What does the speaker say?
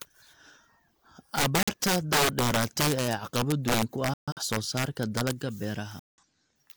Abaarta daba dheeraatay ayaa caqabad weyn ku soo saarka dalagga beeraha.